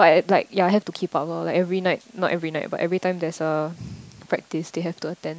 but like yea have to keep up lor like every night not every night but every time that's a practice they have to attend